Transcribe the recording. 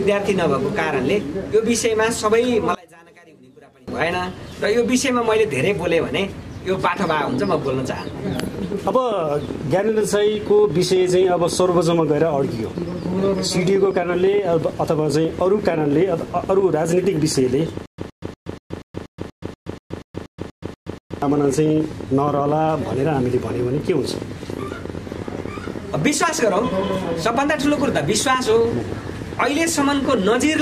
विद्यार्थी नभएको कारणले यो विषयमा सबै मलाई जानकारी हुने कुरा पनि भएन र यो विषयमा मैले धेरै बोलेँ भने यो पाठभा हुन्छ म बोल्न चाहन्छु अब ज्ञानेन्द्र साईको विषय चाहिँ अब सर्वजम्मा गएर अड्कियो सिडिएको कारणले अथवा चाहिँ अरू कारणले अरू राजनीतिक विषयले सम्भावना चाहिँ नरहला भनेर हामीले भन्यो भने के हुन्छ विश्वास गरौँ सबभन्दा ठुलो कुरो त विश्वास हो अहिलेसम्मको नजिरलाई